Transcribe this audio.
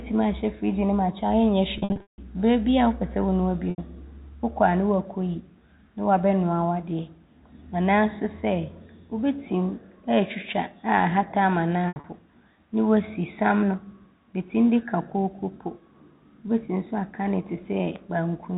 ɔbɛtim aahyɛ friigyi ne mu akyɛre a ɔnyɛ hwee nti berɛ biaa a wopɛ sɛ wonoa bi no, wokɔ a ne woakɔyi ne woabɛnoa w’adeɛ anaa so sɛ, wobɛtim aatwitwa aahata ama ne aaho ne woasi. Sam no, bɛtim de ka kooko po di wobɛtim so aaka ne te sɛ banku